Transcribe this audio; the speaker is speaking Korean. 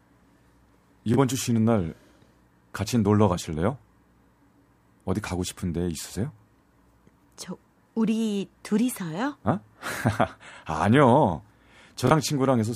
이번 주 쉬는 날 같이 놀러 가실래요? 어디 가고 싶은데 있으세요? 저 우리 둘이서요? 어? 아, 아니요. 저랑 친구랑 해서